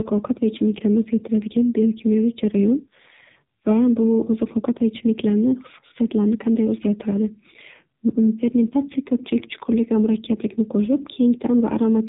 oziq ovqat va ichimliklarni o'zgartiradigan biomkimyoviy jarayon. Va bu oziq ovqat va ichimliklarni his- xususiyatlarini qanday o'zgartiradi? Fermentatsiya ko'pchilik chuqurlik va murakkablikni qo'shib keng ta'm va